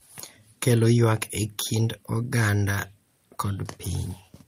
Kelo ywak e kind oganda kod piny.